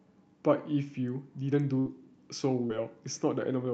but if you didn't do so well it's not the end of the